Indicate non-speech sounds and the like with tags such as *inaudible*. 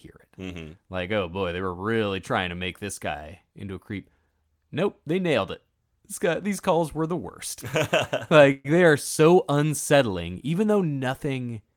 hear it. Mm-hmm. Like, oh boy, they were really trying to make this guy into a creep. Nope, they nailed it got, these calls were the worst. *laughs* like they are so unsettling, even though nothing,